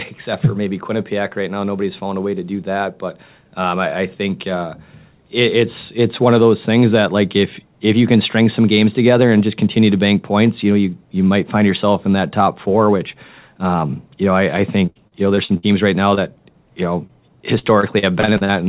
except for maybe Quinnipiac right now. Nobody's found a way to do that. But um, I, I, think. Uh, it, it's it's one of those things that like if if you can string some games together and just continue to bank points, you know you you might find yourself in that top four, which um, you know I, I think you know there's some teams right now that you know historically have been in that, and